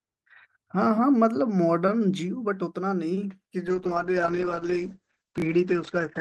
हाँ हाँ मतलब मॉडर्न जियो बट उतना नहीं कि जो तुम्हारे आने वाले पीढ़ी पे उसका इफेक्ट